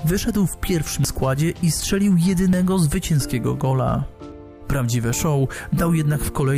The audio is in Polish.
wyszedł w pierwszym składzie i strzelił jedynego zwycięskiego gola. Prawdziwe show dał jednak w kolejnym